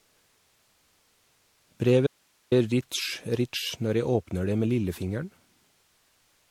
Brevet sier ritsj, ritsj når jeg åpner det med lillefingeren?